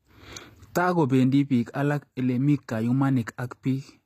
Ta kobeendi biik akak elemi kayumaniik ap biik